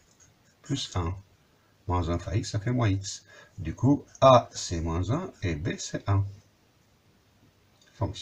plus 1. Moins 1 fois x, ça fait moins x. Du coup, a c'est moins 1 et b c'est 1. Fonction